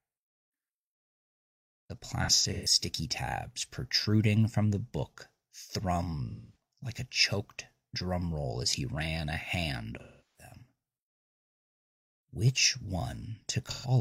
The plastic sticky tabs protruding from the book thrummed like a choked drum roll as he ran a hand them. Which one to call